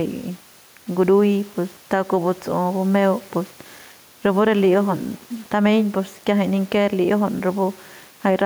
jay ngurui pus nda kua butsu'u bumeu pus rapu re li'iajaun tameiñ pus kiajay niken li'iajaun rapu jay